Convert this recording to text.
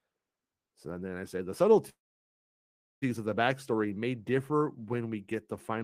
So then I say the subtleties of the backstory may differ when we get the final